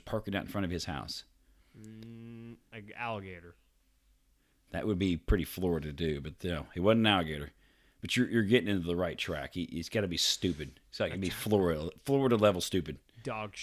parking out in front of his house? Mm, an alligator. That would be pretty Florida to do, but no, he wasn't an alligator. But you're, you're getting into the right track. He, has got to be stupid. He's got to be Florida, Florida level stupid. Dog